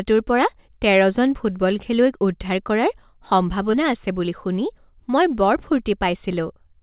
গুহাটোৰ পৰা তেৰজন ফুটবল খেলুৱৈক উদ্ধাৰ কৰাৰ সম্ভাৱনা আছে বুলি শুনি মই বৰ ফূৰ্তি পাইছিলোঁ।